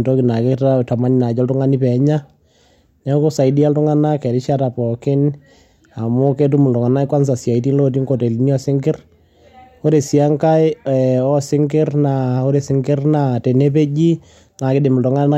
entoki naakitamani nai oltungani peenya niaku isaidia iltunganak erishata pookin amu ketum iltunganak isiayitin kwanza ilotuii inkotelini osingir Ore sii enkae oosingir naa ore isingir naa tenepeji naa iidim iltunganak